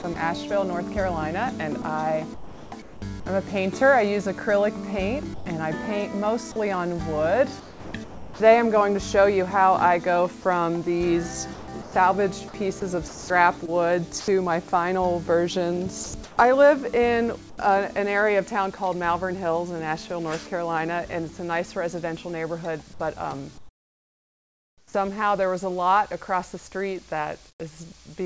from Asheville, North Carolina, and I am a painter. I use acrylic paint, and I paint mostly on wood. Today I'm going to show you how I go from these salvaged pieces of scrap wood to my final versions. I live in a, an area of town called Malvern Hills in Asheville, North Carolina, and it's a nice residential neighborhood, but um, somehow there was a lot across the street that is